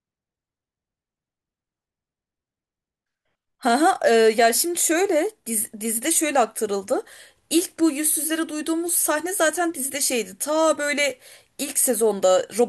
Ha ha e, ya şimdi şöyle diz, dizide şöyle aktarıldı. İlk bu yüzsüzleri duyduğumuz sahne zaten dizide şeydi. Ta böyle ilk sezonda